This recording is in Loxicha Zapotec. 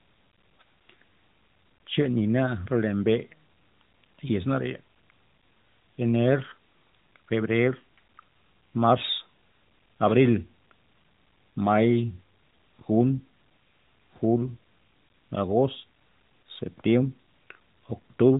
Che nina mbe yezna re'a ener febrer mars abril may jun jul agost septiemr octubr